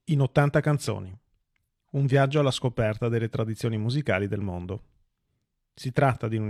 in 80 canzoni. Un viaggio alla scoperta delle tradizioni musicali del mondo. Si tratta di